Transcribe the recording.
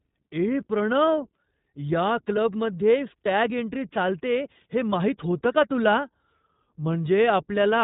ए प्रणव, या क्लबमध्ये stag entry चालते हे माहित होतं का तुला? म्हणजे आपल्याला